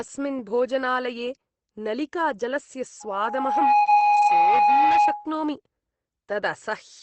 अस्मिन् भोजनालये नलिकाजलस्य स्वादमहं सोढुं न शक्नोमि, तदसह्यम्